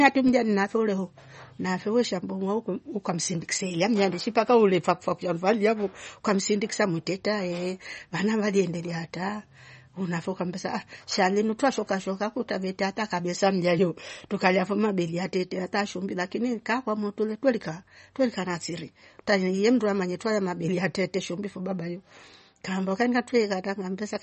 haatri mlya nafee ulehe na fe wesha mbong'oha uk- ukamsindikisa ilya mlyandi shi mpaka ule faku faku valiyau ukamsindiksa matreta eeh vana valiendelia atraa nafe ukambesa aah shalinu twrashoka shoka kutravetre hata kabesa mlyayo trukala fo mabere yatretre hata shumbi lakini kaa kwamotru kuveeli kaa twre kaa na siri utralolye mndu amanye twala mabele yatrate shumbi fo baba yo kaamba kaindika twreeka hatra ngammbesa